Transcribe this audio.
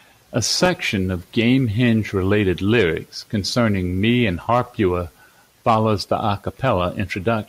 A section of Gamehendge-related lyrics, concerning "me and Harpua", follows the a cappella introduction.